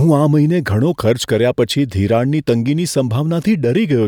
હું આ મહિને ઘણો ખર્ચ કર્યા પછી ધિરાણની તંગીની સંભાવનાથી ડરી ગયો